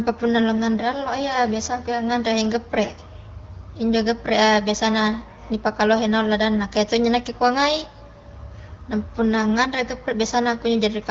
napa punna la nganre alloa iya biasaku iya nganre ayam geprek, injo geprek a biasana nipakalohe naung ladanna ka iya to ji injo nakke kuangai, nampa punna nganre geprek biasana kunjoja ri